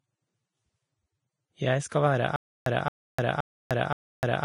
- Jeg skal være